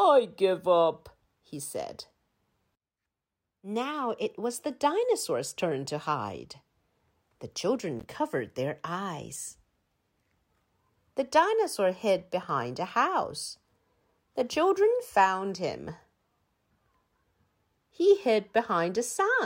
I give up, he said. Now it was the dinosaur's turn to hide. The children covered their eyes. The dinosaur hid behind a house. The children found him he hid behind a sign.